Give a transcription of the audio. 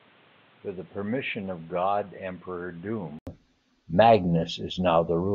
With the permission of God Emperor Doom, Magnus is now the